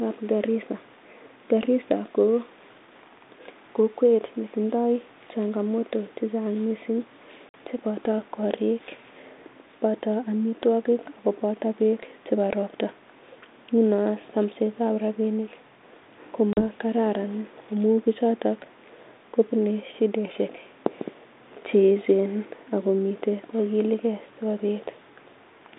Garissa. Garissa ko kokwet netindo changamoto che chang mising cheboto korik, boto amitwogik, koboto beek chebo ropta. Nguno somsetab rabinik komakararan amun bichoto kobune shidaishek che eechen ak komiten kogileke sikobit